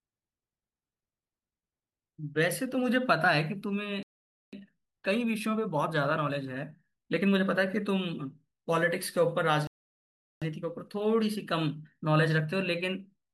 वैसे तो मुझे पता है कि तुम्हें कई विषयों पे बहुत ज्यादा नॉलेज है लेकिन मुझे पता है कि तुम पॉलिटिक्स के ऊपर राजनीति के ऊपर थोड़ी सी कम नॉलेज रखते हो लेकिन